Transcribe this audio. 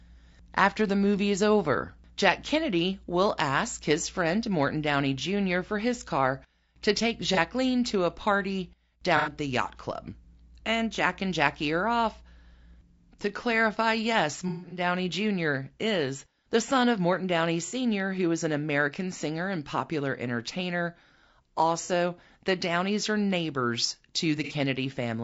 After the movie is over, Jack Kennedy will ask his friend Morton Downey Jr. for his car to take Jacqueline to a party down at the yacht club. And Jack and Jackie are off. To clarify, yes, Morton Downey Jr. is the son of Morton Downey Sr., who is an American singer and popular entertainer. Also, the Downeys are neighbors to the Kennedy family